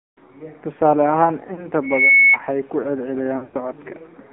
tusaale ahaan, inta badan waxay ku celceliyaan socodka.